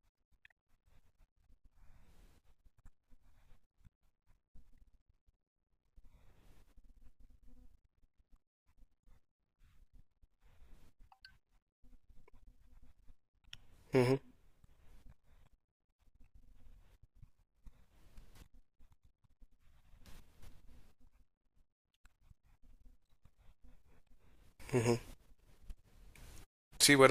ujú, ujú. Sí, bueno,